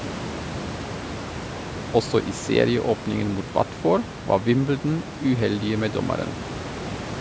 Også i serieåpningen mot Watford var Wimbledon uheldige med dommeren.